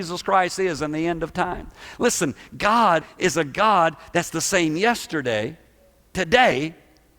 Jesus Christ is in the end of time. Listen, God is a God that's the same yesterday, today,